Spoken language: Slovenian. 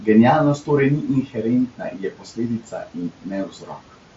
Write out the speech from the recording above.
Genialnost torej ni inherentna, je posledica in ne vzrok.